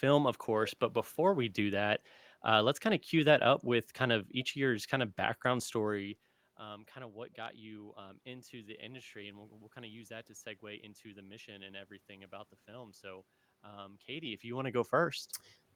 film, of course. But before we do that, uh, let's kind of cue that up with kind of each year's kind of background story, um, kind of what got you um, into the industry. And we'll, we'll kind of use that to segue into the mission and everything about the film. So, um, Katie, if you want to go first.